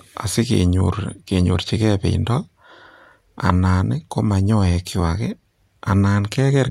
asikesich pendo anan ko manyoyekwai ana keker